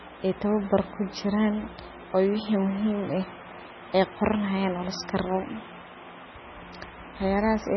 iyo arimahas dan liskudidanyahay ayaa muhim ah in laga fejignadho oo liska ilaliyo mar walbo iyo meshi ad kusugantahay tas aa